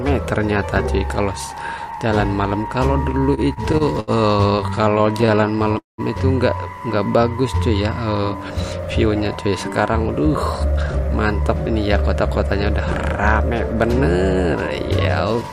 ternyata cuy kalau jalan malam kalau dulu itu uh, kalau jalan malam itu nggak nggak bagus cuy ya uh, viewnya cuy sekarang aduh mantap ini ya kota-kotanya udah rame bener ya oke